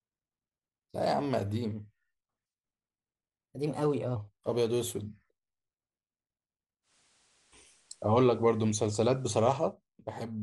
لا يا عم قديم قديم قوي اه ابيض واسود اقول لك برضو مسلسلات بصراحه بحب